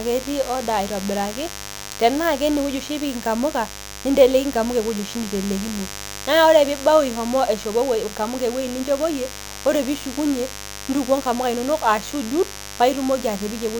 ketii order aitobiraki, tenaa kene weuji oshi inteleki nkamuka ,nintelki nkamuka ewueji oshi nitelekino naa ore pibau ishomo nkamuka ewuei nichopoyie ,ore pishukunyie ,ntukuo nkamuka inonok ashu ijut ,paa itumoki paa itumoki atipik ewueji